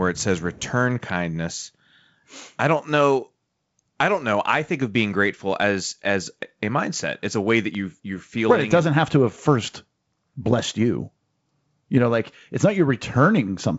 where it says return kindness, I don't know I don't know. I think of being grateful as as a mindset. It's a way that you you're feeling. Right. It doesn't have to have first blessed you. You know, like it's not you're returning something,